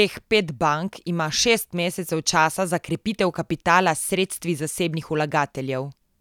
Teh pet bank ima šest mesecev časa za krepitev kapitala s sredstvi zasebnih vlagateljev.